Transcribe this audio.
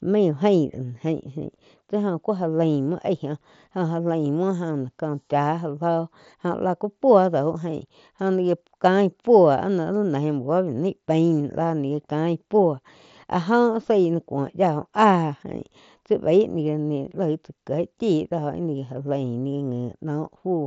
máin úh jaín aín-ain kú já laim muo áig óh já laim muo jóh náh kóh chá fú lóh láh kú puo daun jaín jóh ni gá taín púo áh lí néi úh buo bé naíh láh ni gá kaín áh jó áh zaí no cúo yía úh áh jaín tsi baih ni ga ngi lái chá kíeg chí di íh ni já laín ni gá ngi noh fúh